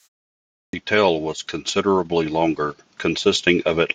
The tail was considerably longer, consisting of at